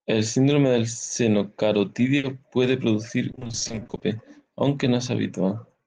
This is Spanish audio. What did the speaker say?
El síndrome del seno carotídeo puede producir un síncope, aunque no es habitual.